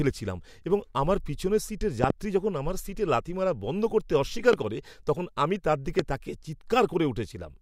ফেলেছিলাম এবং আমার পিছনের সিটের যাত্রী যখন আমার সিটে লাথি মারা বন্ধ করতে অস্বীকার করে তখন আমি তার দিকে তাকিয়ে চিৎকার করে উঠেছিলাম।